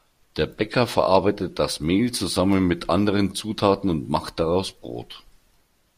Der Bäcker verarbeitet das Mehl zusammen mit anderen Zutaten und macht daraus Brot.